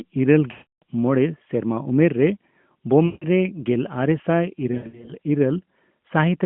ᱤᱨᱟᱹᱞᱜᱮᱞ ᱢᱚᱲᱮ ᱥᱮᱨᱢᱟ ᱩᱢᱮᱨ ᱨᱮ ᱵᱳᱢᱵᱮ ᱨᱮ ᱜᱮᱞᱟᱨᱮᱥᱟᱭ ᱤᱨᱟᱹᱞ ᱜᱮᱞ ᱤᱨᱟᱹᱞ ᱥᱟᱹᱦᱤᱛ